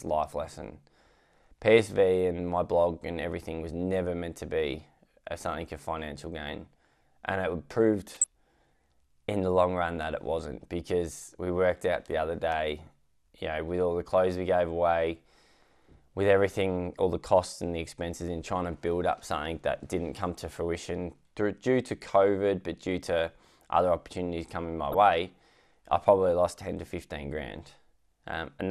life lesson. PSV and my blog and everything was never meant to be a something of financial gain, and it proved in the long run that it wasn't because we worked out the other day, you know, with all the clothes we gave away, with everything, all the costs and the expenses in trying to build up something that didn't come to fruition through, due to COVID, but due to other opportunities coming my way, I probably lost 10 to 15 grand. Um, and